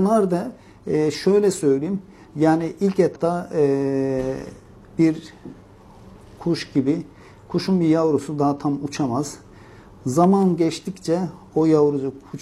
onlar da e, şöyle söyleyeyim yani ilk etapta e, bir kuş gibi kuşun bir yavrusu daha tam uçamaz Zaman geçtikçe o yavrucuk